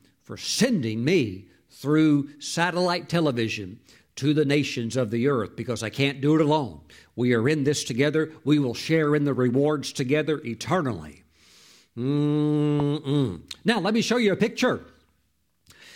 for sending me through satellite television to the nations of the earth because I can't do it alone. We are in this together. We will share in the rewards together eternally. Mm-mm. Now, let me show you a picture.